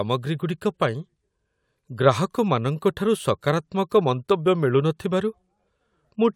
ସାମଗ୍ରୀଗୁଡ଼ିକ ପାଇଁ ଗ୍ରାହକମାନଙ୍କଠାରୁ ସକାରାତ୍ମକ ମନ୍ତବ୍ୟ ମିଳୁନଥିବାରୁ ମୁଁ